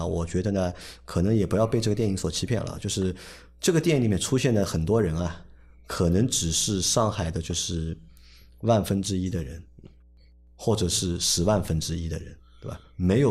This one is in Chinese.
我觉得呢，可能也不要被这个电影所欺骗了。就是这个电影里面出现的很多人啊，可能只是上海的就是万分之一的人，或者是十万分之一的人，对吧？没